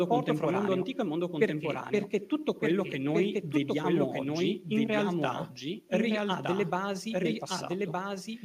rapporto fra mondo antico e mondo contemporaneo. Perché? Perché tutto quello che noi vediamo oggi in realtà ha delle basi